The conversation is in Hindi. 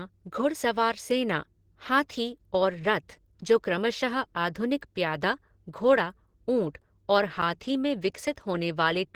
घुड़सवार सेना, हाथी और रथ, जो क्रमशः आधुनिक प्यादा, घोडा, ऊँट और हाथी में विकसित होने वाले